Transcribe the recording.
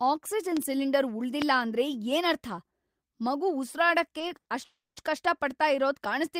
Oxygen cylinder ಉಳ್ದಿಲ್ಲ ಅಂದ್ರೆ ಏನರ್ಥ? ಮಗು ಉಸ್ರಾಡೋಕೆ ಅಷ್ಟ್ ಕಷ್ಟಪಡ್ತಾ ಇರೋದ್ ಕಾಣಿಸ್ತಿಲ್ವೇನ್ರಿ